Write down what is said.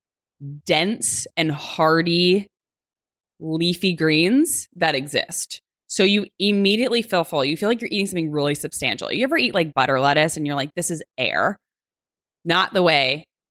dense and hardy leafy greens that exist. So you immediately feel full. You feel like you're eating something really substantial. You ever eat like butter lettuce and you're like, this is air? not the way